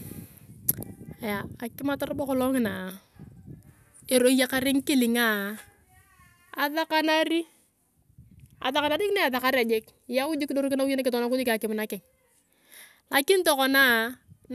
Ayaa akimat robo kolong nginaa, eyakar ngikilingaa asakana asakanari jik naesakarea jik yau jik kidorok anaui anakeng tonok jik akim anawi anakenga tonouk jik akim nakeng lakini tokona